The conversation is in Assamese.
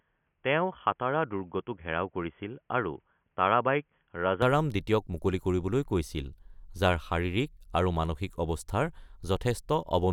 তেওঁ সাতাৰা দুৰ্গটো ঘেৰাও কৰিছিল আৰু তাৰাবাইক ৰাজাৰাম দ্বিতীয়ক মুকলি কৰিবলৈ কৈছিল, যাৰ শাৰীৰিক আৰু মানসিক অৱস্থাৰ যথেষ্ট